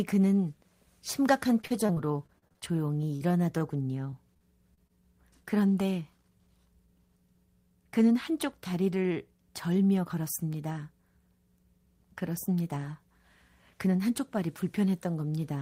그는 심각한 표정으로 조용히 일어나더군요. 그런데 그는 한쪽 다리를 절며 걸었습니다. 그렇습니다. 그는 한쪽 발이 불편했던 겁니다.